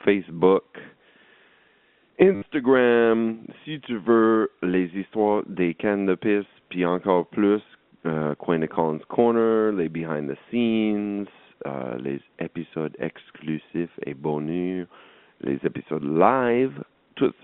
Facebook, Instagram. Si tu veux les histoires des cannes de puis encore plus, euh, Coin Collins Corner, les behind the scenes, euh, les épisodes exclusifs et bonus, les épisodes live, tout